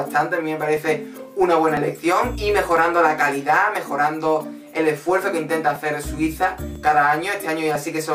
bastante, a mí me parece una buena elección y mejorando la calidad, mejorando el esfuerzo que intenta hacer Suiza cada año. Este año ya sí que se lo